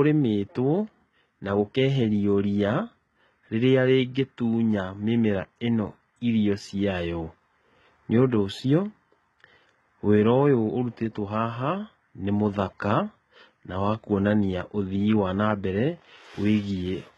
kũrĩmĩtwo na gũkeherio ria, rĩrĩa rĩngĩtunya mĩmera ĩno irio ciayo, nĩũndũ ũcio, wĩra ũyũ ũrutĩtwo haha, nĩ mũthaka, na wa kuonania ũthii wa na mbere wĩgiĩ